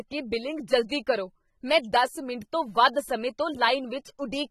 ਕਰਕੇ ਬਿਲਿੰਗ ਜਲਦੀ ਕਰੋ! ਮੈਂ ਦਸ ਮਿੰਟ ਤੋਂ ਵੱਧ ਸਮੇਂ ਤੋਂ ਲਾਈਨ ਵਿੱਚ ਉਡੀਕ